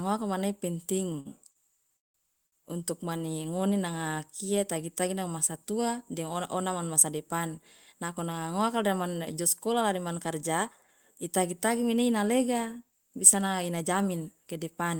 ngoaka mane penting untuk mani ngone nanga kia tagi tagi nanga masa tua de ona manga masa depan nako nanga ngoaka jo skola la de man karja itagi tagi mene ina lega bisa na ina jamin ke depan.